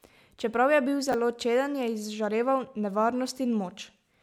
Čeprav je bil zelo čeden, je izžareval nevarnost in moč.